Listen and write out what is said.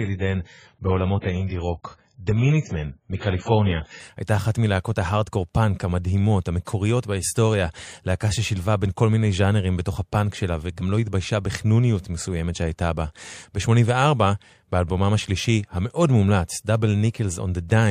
דן בעולמות האינדי רוק. The Minutemen מקליפורניה הייתה אחת מלהקות ההארדקור פאנק המדהימות, המקוריות בהיסטוריה, להקה ששילבה בין כל מיני ז'אנרים בתוך הפאנק שלה וגם לא התביישה בחנוניות מסוימת שהייתה בה. ב-84, באלבומם השלישי המאוד מומלץ, Double Nickels on the Dime,